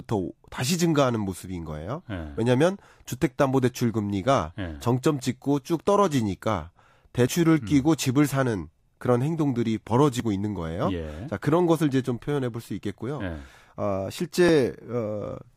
다시 증가하는 모습인 거예요. 왜냐하면 주택담보대출 금리가 정점 찍고 쭉 떨어지니까 대출을 음. 끼고 집을 사는 그런 행동들이 벌어지고 있는 거예요. 예. 자, 그런 것을 이제 좀 표현해 볼 수 있겠고요. 예. 어, 실제 어,